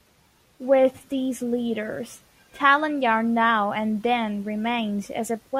With these leaders, Talayan now and then remains as a